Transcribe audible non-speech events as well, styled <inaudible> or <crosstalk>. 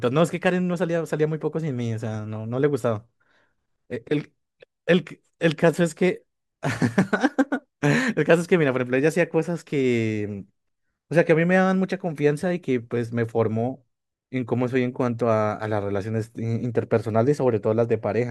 No, es que Karen no salía, salía muy poco sin mí, o sea, no, no le gustaba. Eh, El, el, c- el caso es que... <laughs> El caso es que, mira, por ejemplo, ella hacía cosas que, O sea, que a mí me daban mucha confianza y que pues me formó en cómo soy en cuanto a, a las relaciones in- interpersonales, sobre todo las de pareja.